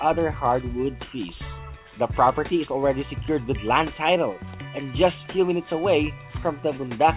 other hardwood trees. The property is already secured with land title and just few minutes away from the Pundaquit